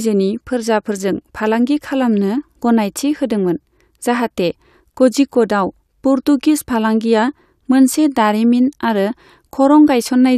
रायजोनि फोरजाफोरजों फालांगि खालामनो गनायथि होदोंमोन, जाहाथे कझिक'डाव पर्तुगिस फालांगिया मोनसे दारिमिन आरो खरं गासयन्नायजों